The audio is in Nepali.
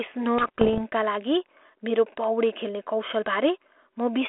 स्नोर्कलिङका लागि मेरो पौडी खेल्ने कौशलबारे म